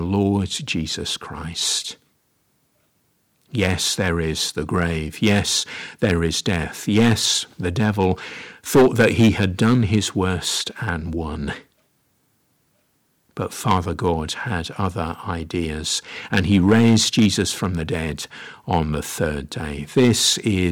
Lord Jesus Christ. Yes, there is the grave. Yes, there is death. Yes, the devil thought that he had done his worst and won. But Father God had other ideas, and he raised Jesus from the dead on the third day. This is